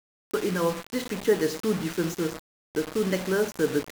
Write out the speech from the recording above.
so in our this picture there's two differences the two necklace the the three